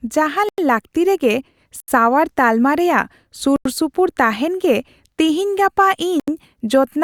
ᱡᱟᱦᱟᱱ ᱞᱟᱹᱠᱛᱤᱨᱮᱜᱮ ᱥᱟᱣᱟᱨ ᱛᱟᱞᱢᱟ ᱨᱮᱭᱟᱜ ᱥᱩᱨᱼᱥᱩᱯᱩᱨ ᱛᱟᱦᱮᱱ ᱜᱮ ᱛᱤᱦᱤᱧ ᱜᱟᱯᱟ ᱤᱧ ᱡᱚᱛᱱᱟᱣ